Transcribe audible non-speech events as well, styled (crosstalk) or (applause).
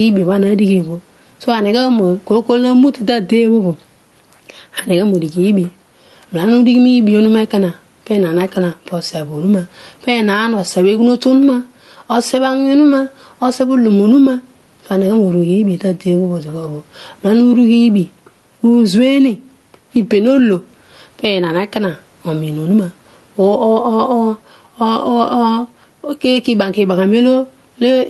tubi obho ana hada obho so aneghe mo kooy ooy olo nanmete tadio obegbo aneghe roodighi ilbi roolo ana udighi ranbi onuroo ekoha peraan osebh oruna, penaan osebi oghu notuohuney osebi olomohurna, para orugh ubo fade obho dikuabho newolo ana orugh illi utueni ozueno iben olo, penaan ekona (unintelligible) kilbaghani kibaghaniolo